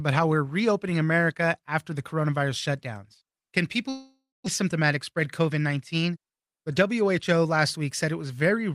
about how we're reopening America after the coronavirus shutdowns. Can people asymptomatic spread COVID 19? The WHO last week said it was very